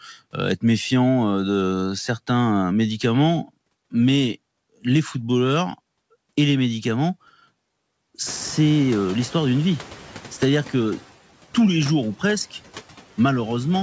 euh, être méfiant de certains médicaments, mais les footballeurs et les médicaments, c'est l'histoire d'une vie. C'est-à-dire que tous les jours ou presque, malheureusement,